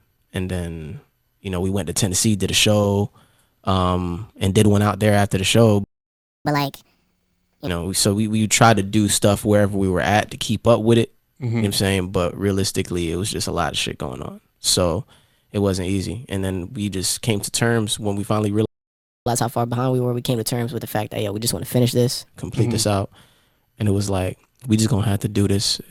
and then you know, we went to Tennessee, did a show, um, and did one out there after the show. But like, you know, so we, we tried to do stuff wherever we were at to keep up with it. Mm-hmm. You know mm-hmm. I'm saying? But realistically, it was just a lot of shit going on. So it wasn't easy. And then we just came to terms when we finally realized how far behind we were. We came to terms with the fact that, yeah, we just want to finish this, complete mm-hmm. this out. And it was like, we just gonna have to do this